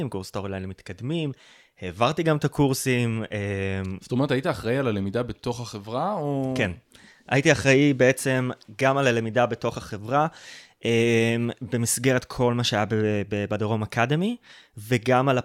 קורס טורליין למתקדמים, העברתי גם את הקורסים. אה, זאת אומרת, היית אחראי על הלמידה בתוך החברה, או... כן. הייתי אחראי בעצם גם על הלמידה בתוך החברה, אה, במסגרת כל מה שהיה בדרום אקדמי, וגם על